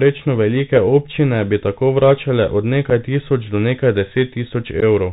povprečno velike občine bi tako vračale od nekaj tisoč do nekaj deset tisoč evrov.